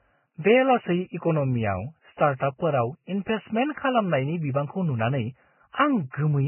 बे लासै इक'न'मियाव स्टार्टापफोराव इन्भेस्टमेन्ट खालामनायनि बिबांखौ नुनानै आं गोमोयो।